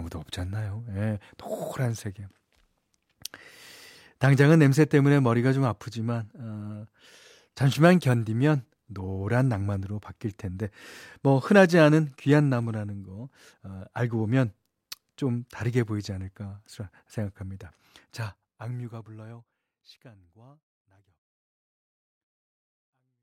나무도 없지 않나요? 예, 노란색에. 당장은 냄새 때문에 머리가 좀 아프지만 어, 잠시만 견디면 노란 낭만으로 바뀔 텐데 뭐 흔하지 않은 귀한 나무라는 거 어, 알고 보면 좀 다르게 보이지 않을까 생각합니다. 자, 악뮤가 불러요. 시간과 낙엽.